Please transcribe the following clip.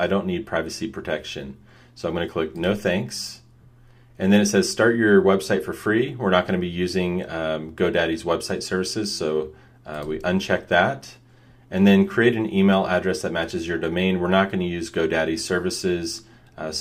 don't need privacy protection. So I'm going to click no thanks. And then it says start your website for free. We're not going to be using um, GoDaddy's website services, so uh, we uncheck that. And then create an email address that matches your domain. We're not going to use GoDaddy services, uh, so